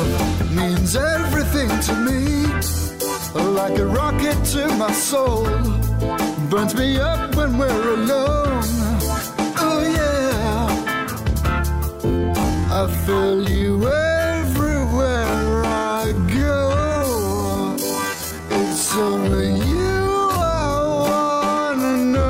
means everything to me Like a rocket to my soul Burns me up when we're alone I feel you everywhere I go. It's only you I